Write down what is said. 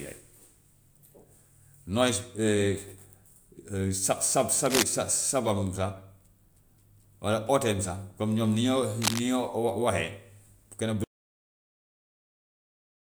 yaay sab sab sabi sa- sabam sax walla ooteem sax comme ñoom ni ñoo wax ni ñoo wa- waxee kenn bu